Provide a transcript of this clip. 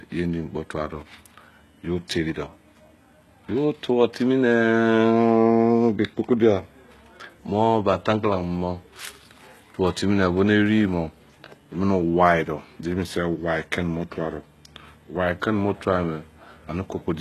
ye endi mini kpo tua doh yo teri doh yo tuo timi neh beh kokodia mo beh atangbala anga mene mo tuo tuni ne bo ne eri mo emene wai doh emene asisewai keni mo tuo doh wai keni mo tuai boh anei kokodia